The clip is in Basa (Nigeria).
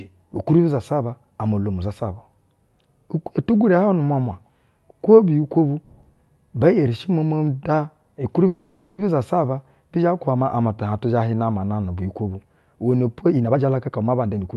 ukwuribi zasaba amɛ-olom zasaba o. ot ɛti gwure ya hwayɛ nu-umwamwa, kwo biyi kwo bu, bee eri shi mama nda, ukwuribi zasaba, bi zhɛ kwuba maa amɛ tu haƞtu zhɛ hiɛ namana ne biyikwo bu. iwɛnɛ po iyi nɛ ba jalakaka maa ban da nu-ukwuribi